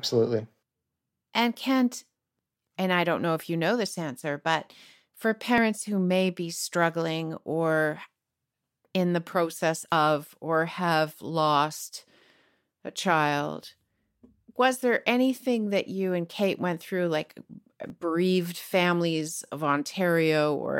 Absolutely. And Kent, and I don't know if you know this answer, but for parents who may be struggling or in the process of or have lost a child, was there anything that you and Kate went through, like bereaved families of Ontario or